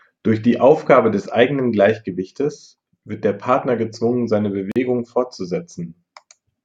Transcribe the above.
Durch die Aufgabe des eigenen Gleichgewichtes wird der Partner gezwungen, seine Bewegung fortzusetzen.